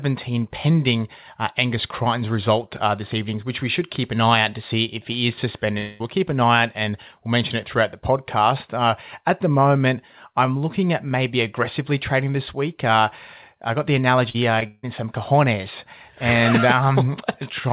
17 pending uh, Angus Crichton's result uh, this evening, which we should keep an eye out to see if he is suspended. we'll keep an eye out and we'll mention it throughout the podcast. Uh, at the moment, I'm looking at maybe aggressively trading this week. Uh, I got the analogy uh, getting some cojones and um, trying